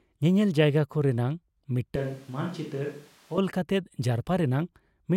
ᱧᱮᱧᱮᱞ ᱡᱟᱭᱜᱟ ᱠᱚ ᱨᱮᱱᱟᱜ ᱢᱤᱫᱴᱟᱝ ᱢᱟᱱᱪᱤᱛᱟᱹᱨ ᱚᱞ ᱠᱟᱛᱮᱫ ᱡᱟᱨᱯᱟ ᱨᱮᱱᱟᱜ